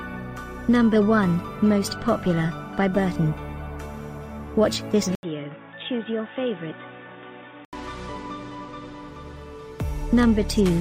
Number 1, Most Popular, by Burton. Watch this video, choose your favorite, Number 2,